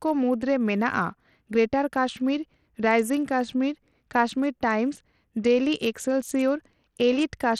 ᱢᱩᱫᱨᱮ ᱢᱮᱱᱟᱜᱼᱟ Greater Kashmir, Rising Kashmir, Kashmir Times, Daily Excelsior, Elite